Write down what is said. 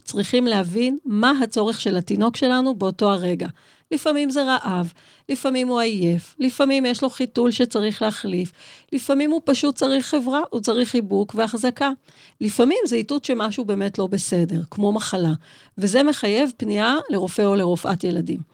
צריכים להבין מה הצורך של התינוק שלנו באותו הרגע. לפעמים זה רעב, לפעמים הוא עייף, לפעמים יש לו חיתול שצריך להחליף, לפעמים הוא פשוט צריך חברה, הוא צריך חיבוק והחזקה. לפעמים זה איתות שמשהו באמת לא בסדר, כמו מחלה, וזה מחייב פנייה לרופא או לרופאת ילדים.